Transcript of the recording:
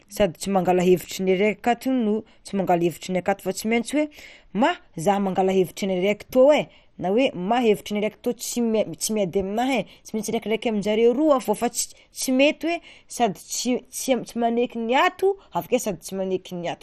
sady tsy mangala hevitrin'ny araika akato no tsy mangala hevitrin'ny akato, fa tsy maintsy hoe mah zah mangala hevitry ny araiky tô e na hoe mzah hevitrin'ny araiky tô tsy miady aminah e, tsy maintsy raikiraiky aminjare roa fô fa ts- tsy mety sady tsy tsy am- tsy magneky ny ato avakeo sady tsy magneky ny ato,